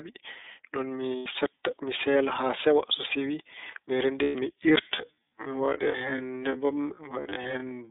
laɓi, mi setta, mi ceela haa sewa. So sewi, mi renndina, mi iirta. Mi waɗa hen nebam, mi waɗa hen